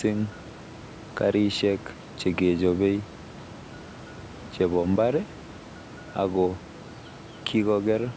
karishek chekechobe chebo mbar. Kikoker